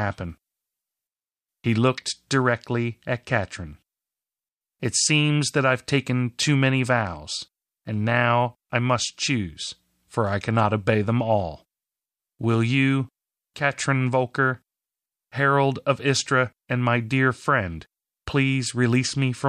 happen. He looked directly at Catrin. It seems that I've taken too many vows, and now I must choose, for I cannot obey them all. Will you, Catrin Volker, Herald of Istra, and my dear friend, please release me from